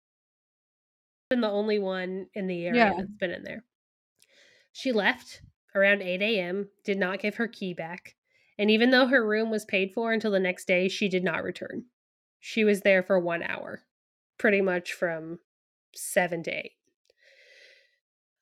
been the only one in the area yeah. that's been in there. She left around 8 a.m., did not give her key back, and even though her room was paid for until the next day, she did not return. She was there for one hour, pretty much from 7 to 8.